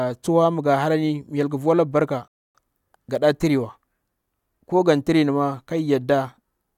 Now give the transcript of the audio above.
tsuhoua migha harani mi hyel volaghu barka ghaɗa tiriwa. Ko gantrini ma kavu o nɗufa